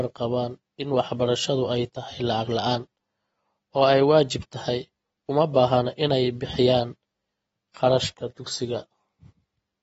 warqabaan in waxbarashadu ay tahay lacag la'aan oo ay waajib tahay, uma baahna inay bixiyaan kharashka dugsiga,.